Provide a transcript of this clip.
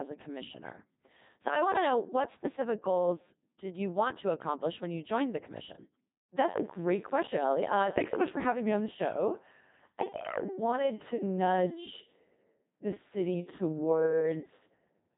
as a commissioner. So I want to know what specific goals did you want to accomplish when you joined the commission? That's a great question, Ali. Uh, thanks so much for having me on the show. I think I wanted to nudge the city towards